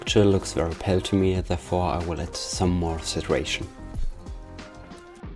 texture looks very pale to me, therefore I will add some more saturation.